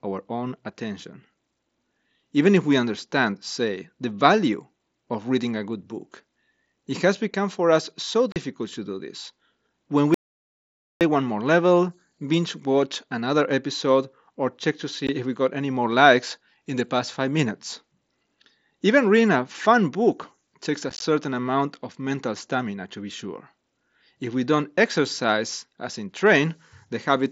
our own attention. Even if we understand, say, the value of reading a good book, it has become for us so difficult to do this, when we play one more level, binge watch another episode, or check to see if we got any more likes in the past five minutes. Even reading a fun book takes a certain amount of mental stamina, to be sure. If we don't exercise as in train, the habit